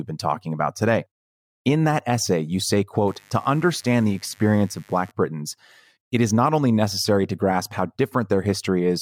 been talking about today. In that essay, you say, quote, to understand the experience of Black Britons, it is not only necessary to grasp how different their history is